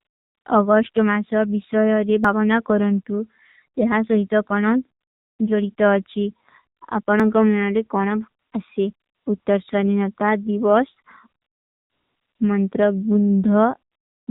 ଅଗଶ୍ଟ ମାସା ଵିଶଯାରେ ଭାଵନା କରନ୍ତୁ। ଯହାଁ ସହୀତା କାନାଂ ଜରୀତା ହାଚୀ। ଅପନାଂ କା ମୁନାରେ କାନାଂ ଅସେ। ଉତ୍ତର ସାନିନତା ଦିଵାସ। ମଂତ୍ରଗୁନ୍ଧ